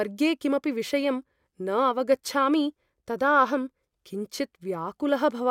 वर्गे कमपि विषयं न अवगच्छामि तदा अहं किञ्चित् व्याकुलः